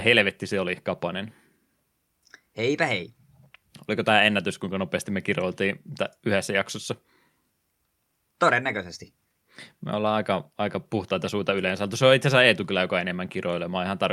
helvetti se oli, Kapanen. Heipä hei. Oliko tämä ennätys, kuinka nopeasti me kirjoiltiin yhdessä jaksossa? Todennäköisesti. Me ollaan aika, aika puhtaita suuta yleensä. Se on itse asiassa Eetu kyllä, joka enemmän kiroilee. Mä oon ihan